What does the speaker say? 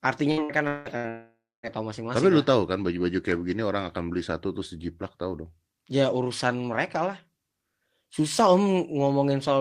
artinya mereka nanti akan masing-masing. Tapi lah. lu tahu kan baju-baju kayak begini orang akan beli satu terus dijiplak tahu dong. Ya urusan mereka lah. Susah om ngomongin soal